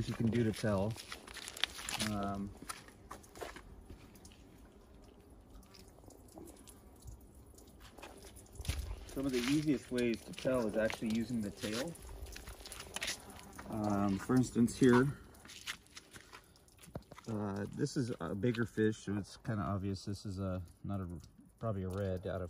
you can do to tell. Um, some of the easiest ways to tell is actually using the tail. Um, for instance here, uh, this is a bigger fish, so it's kind of obvious this is a not a probably a red out of